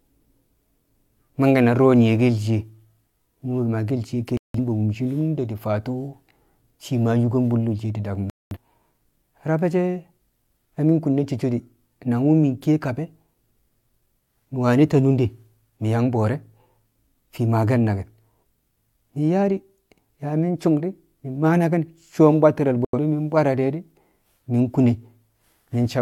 mangke̱ na du̱ro̱ nyi̱ye̱ke̱l shiye̱, nyi̱ we̱ maake̱l ke̱li̱ Yamba di̱ wum shiinum nunde̱ di̱ tu̱u̱ shii yo̱ku̱m bu̱lle̱ shiye di̱ daku̱m rabe̱ she̱ na kung na cicco di̱ nangwu̱ mi̱ kiye kab e̱ mi̱ wani̱ ta nunde mi̱ yang bo̱o̱re̱ fii maake̱l naki̱n, mi̱ yaa di̱ yaa mi̱ sung di̱ mi̱ maa naki̱n soom bwatti̱re̱ bwe̱ndu̱ mi̱ bwaara de̱ di̱ mi̱ kune mi̱